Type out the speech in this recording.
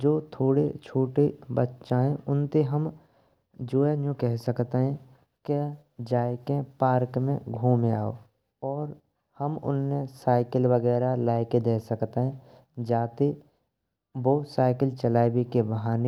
जो है थोड़े छोटे बचनें उनते हम जो है, जू कइ सकतें के जायके पार्क में घुम आयो हम उन्ने साइकिल वगैरा लाय कें दे सकत हौं। जाते बउ साइकिल चलायेवे के बहाने